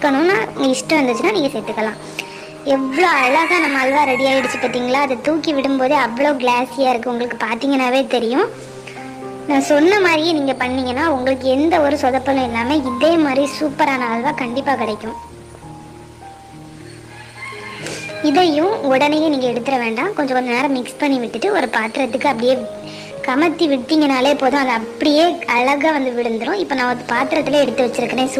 சேர்க்கணும்னா இஷ்டம் இருந்துச்சுன்னா நீங்கள் சேர்த்துக்கலாம் எவ்வளோ அழகாக நம்ம அல்வா ரெடி ஆகிடுச்சு பார்த்தீங்களா அதை தூக்கி விடும்போது அவ்வளோ கிளாஸியாக இருக்குது உங்களுக்கு பார்த்தீங்கன்னாவே தெரியும் நான் சொன்ன மாதிரியே நீங்கள் பண்ணிங்கன்னா உங்களுக்கு எந்த ஒரு சொதப்பலும் இல்லாமல் இதே மாதிரி சூப்பரான அல்வா கண்டிப்பாக கிடைக்கும் இதையும் உடனே நீங்கள் எடுத்துட வேண்டாம் கொஞ்சம் கொஞ்சம் நேரம் மிக்ஸ் பண்ணி விட்டுட்டு ஒரு பாத்திரத்துக்கு அப்படியே கமத்தி விட்டிங்கனாலே போதும் அது அப்படியே அழகாக வந்து விழுந்துடும் இப்போ நான் ஒரு பாத்திரத்தில் எடுத்து வச்சுருக்கிறேன்